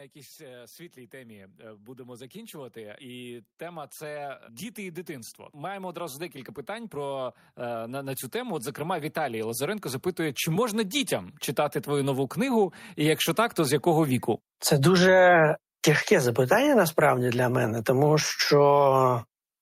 якійсь е, світлій темі е, будемо закінчувати. І тема це діти і дитинство. Маємо одразу декілька питань про е, на, на цю тему. От, зокрема, Віталій Лазаренко запитує, чи можна дітям читати твою нову книгу, і якщо так, то з якого віку? Це дуже тяжке запитання насправді для мене, тому що,